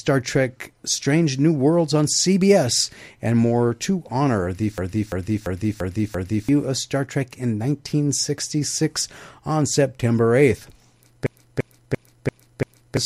Star Trek Strange New Worlds on CBS, and more to honor the debut of Star Trek in 1966 on September 8th. the